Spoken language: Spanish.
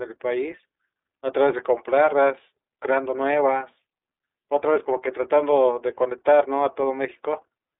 del país, otra vez comprarlas, creando nuevas, otra vez como que tratando de conectar, ¿no? A todo México.